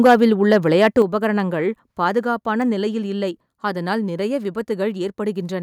பூங்காவில் உள்ள விளையாட்டு உபகரணங்களின் பாதுகாப்பான நிலையில் இல்லை. அதனால், நிறைய விபத்துகள் ஏற்படுகின்றன.